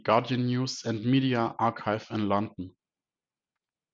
Guardian News and Media Archive in London.